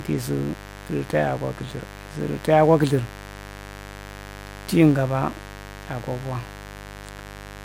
tisi retaya akwa kathir asisi retaya akkwa kathir ti ngaɓɓaɗ akwa twa